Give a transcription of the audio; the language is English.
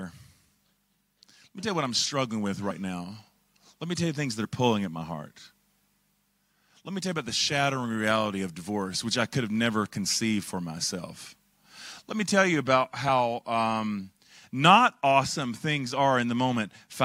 me tell you what I'm struggling with right now. Let me tell you things that pulling at my heart. Let me tell you about the shattering reality of divorce, which I could have never conceived for myself. Let me tell you about how um, not awesome things are in the moment